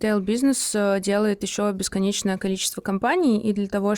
ритейл-бизнес э, делает еще бесконечное количество компаний, и для того,